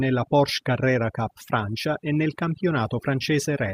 nella Porsche Carrera Cup Francia e nel campionato francese